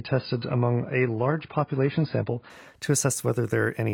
tested among a large population sample to assess whether there are any